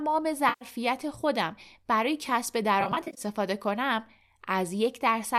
تمام ظرفیت خودم برای کسب درآمد استفاده کنم از یک درصد